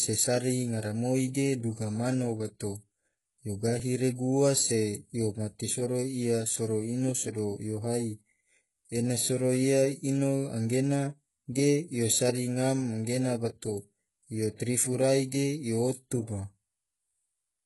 se sari ngaramoi ge duga mano bato yo gahi regu ua se yo gate soro ia soro ino sado yo hai, ena soro ia ino anggena ge yo sari ngam anggena bato, yo trifu rai ge yo otu ma.